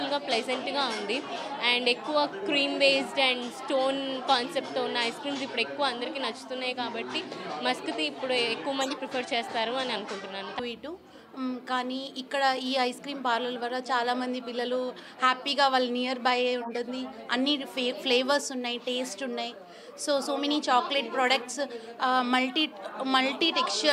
ప్లెజెంట్గా ఉంది అండ్ ఎక్కువ క్రీమ్ బేస్డ్ అండ్ స్టోన్ కాన్సెప్ట్తో ఉన్న ఐస్ క్రీమ్స్ ఇప్పుడు ఎక్కువ అందరికీ నచ్చుతున్నాయి కాబట్టి మస్క్ది ఇప్పుడు ఎక్కువ మంది ప్రిఫర్ చేస్తారు అని అనుకుంటున్నాను ఇటు కానీ ఇక్కడ ఈ ఐస్ క్రీమ్ పార్లర్ వల్ల చాలామంది పిల్లలు హ్యాపీగా వాళ్ళు నియర్ బై ఉంటుంది అన్ని ఫే ఫ్లేవర్స్ ఉన్నాయి టేస్ట్ ఉన్నాయి so so many chocolate products multi multi టెక్స్చర్డ్గా